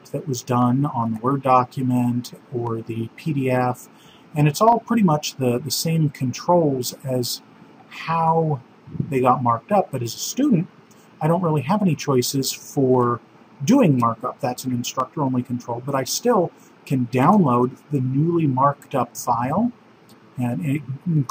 that was done on the Word document or the PDF. And it's all pretty much the, the same controls as how they got marked up. But as a student, I don't really have any choices for doing markup. That's an instructor-only control, but I still can download the newly marked up file and it